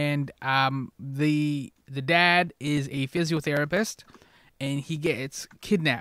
and um, the the dad is a physiotherapist, and he gets kidnapped,